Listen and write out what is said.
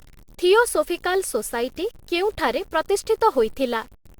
Theosophical society କେଉଁଠାରେ ପ୍ରତିଷ୍ଠିତ ହୋଇଥିଲା?